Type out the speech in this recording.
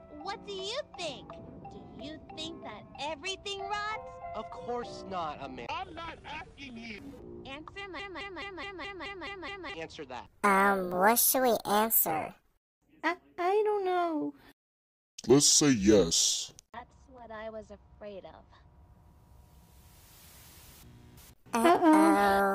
What do you think? that everything rots? Of course not, Amanda. I'm not asking you. Answer my answer that. Um, what should we answer? I, I don't know. Let's say yes. That's what I was afraid of. Uh-oh.